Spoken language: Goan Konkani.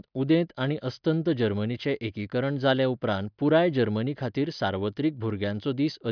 उदेंत आनी अस्तंत जर्मनीचें एकीकरण जाले उपरांत पुराय जर्मनीखातीर सार्वत्रिक भुरग्यांचो दीस